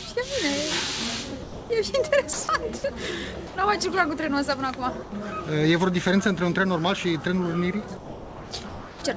e bine. E, și interesant. Nu am mai circulat cu trenul ăsta până acum. E vreo diferență între un tren normal și trenul Unirii? Sincer,